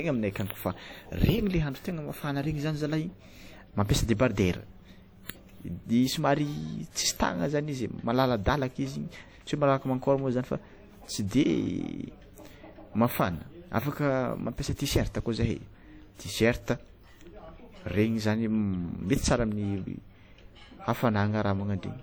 aminay akagny regny le andro le tegna mafana regny zany zala mampiasa debardeur de somary tsisy tagnagna zany izy igny malaladalaka izy igny tsy malaky mankôry mo zany fa tsy de mafana afaka mampiasa tisrta kô zahay tiserta rengny zany mety tsara amin'ny hafanagna raha magnan-dregny.